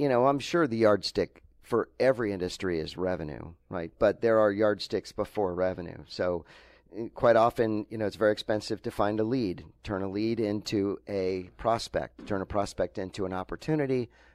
you know, I'm sure the yardstick for every industry is revenue, right? But there are yardsticks before revenue. So, quite often, you know, it's very expensive to find a lead, turn a lead into a prospect, turn a prospect into an opportunity,